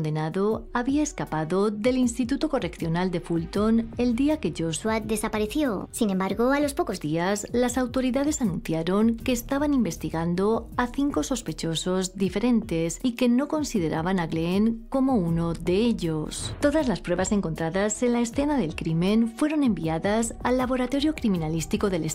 condenado, había escapado del Instituto Correccional de Fulton el día que Joshua desapareció. Sin embargo, a los pocos días, las autoridades anunciaron que estaban investigando a cinco sospechosos diferentes y que no consideraban a Glenn como uno de ellos. Todas las pruebas encontradas en la escena del crimen fueron enviadas al laboratorio criminalístico del